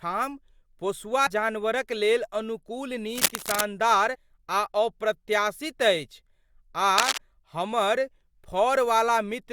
ठाम पोसुआ जानवरक लेल अनुकूल नीति शानदार आ अप्रत्याशित अछि आ हमर फर वाला मित्र